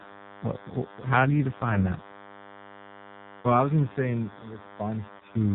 What, how do you define that? Well, I was going to say in response